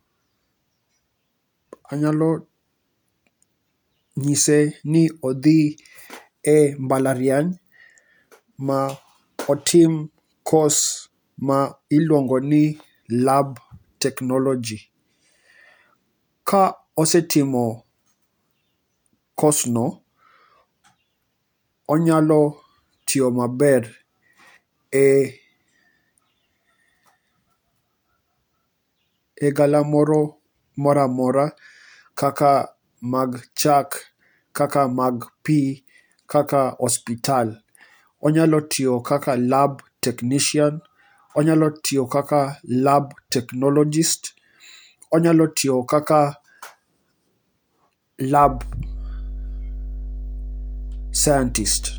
anyalo nyise ni odhi e mbalariany ma otim kos ma iluongo ni Lab Technology. Ka osetimo kos no, onyalo tiyo maber e, e galamoro moramora kaka mag chak, kaka mag pi, kaka ospital. Onyalo tiyo kaka lab technician, onyalo tiyo kaka lab technologist, onyalo tiyo kaka lab scientist.